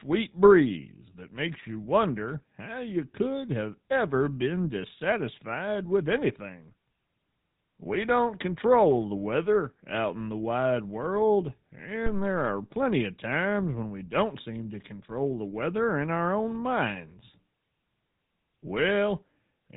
sweet breeze that makes you wonder how you could have ever been dissatisfied with anything. We don't control the weather out in the wide world, and there are plenty of times when we don't seem to control the weather in our own minds. Well,